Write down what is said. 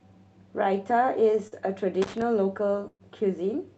Raita is a traditional local cuisine